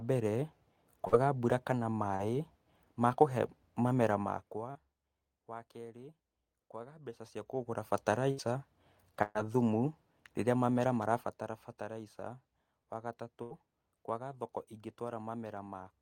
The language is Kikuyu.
mbere, kwaga mbura kana maĩ makũhe mamera makwa, wa kerĩ, kwaga mbeca cia kugũra mbataraitha kana thumu rĩrĩra mamera marabatara mbataraitha, wa gatatu, kwaga thoko ingĩtwara mamera makwa.